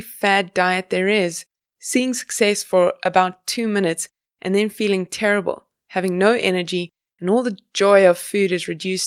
fad diet there is, seeing success for about two minutes, and then feeling terrible, having no energy, and all the joy of food is reduced